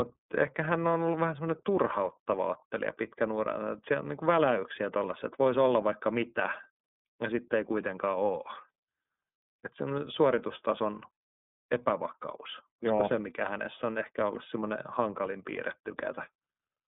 mutta ehkä hän on ollut vähän semmoinen turhauttava ottelija pitkän uran. Että siellä on niin kuin väläyksiä tuollaisia, että voisi olla vaikka mitä, ja sitten ei kuitenkaan ole. Että semmoinen suoritustason epävakaus. Joo. se, mikä hänessä on ehkä ollut semmoinen hankalin piirre tykätä.